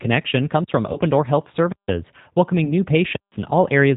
Connection comes from Open Door Health Services, welcoming new patients in all areas